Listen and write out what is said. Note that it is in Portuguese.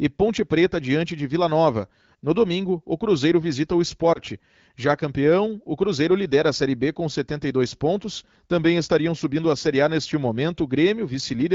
e Ponte Preta diante de Vila Nova. No domingo, o Cruzeiro visita o esporte. Já campeão, o Cruzeiro lidera a Série B com 72 pontos. Também estariam subindo a Série A neste momento o Grêmio, vice-líder,